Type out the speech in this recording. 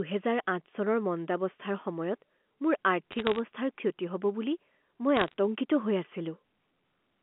দুহেজাৰ আঠ চনৰ মন্দাৱস্থাৰ সময়ত মোৰ আৰ্থিক অৱস্থাৰ ক্ষতি হ'ব বুলি মই আতংকিত হৈ আছিলোঁ।